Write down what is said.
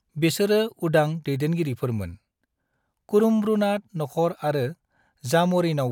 बेसोरो उदां दैदेनगिरिफोरमोन, कुरुम्ब्रुनाद नख'र आरो जाम'रिनावबो